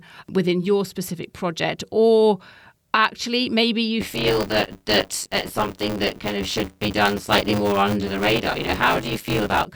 within your specific project or actually maybe you feel that that it's uh, something that kind of should be done slightly more under the radar you know how do you feel about